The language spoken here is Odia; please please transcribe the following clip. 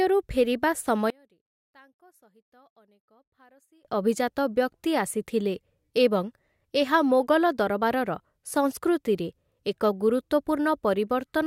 ଫେରିବା ସମୟରେ ତାଙ୍କ ସହିତ ଅନେକ ଫାରସୀ ଅଭିଜାତ ବ୍ୟକ୍ତି ଆସିଥିଲେ ଏବଂ ଏହା ମୋଗଲ ଦରବାରର ସଂସ୍କୃତିରେ ଏକ ଗୁରୁତ୍ୱପୂର୍ଣ୍ଣ ପରିବର୍ତ୍ତନର